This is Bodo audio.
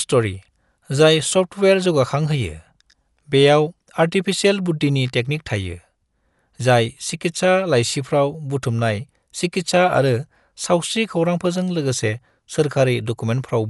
मेडस्ट'री, जाय स'फ्टवेयार जौगाखांहोयो, बेयाव आर्टिफिसियेल बुद्दिनि टेकनिक थायो, जाय चिकित्सा लाइसिफ्राव बुथुमनाय चिकित्सा आरो सावस्रि खौरांफोरजों लोगोसे सोरखारि डकुमेन्टफ्रावबो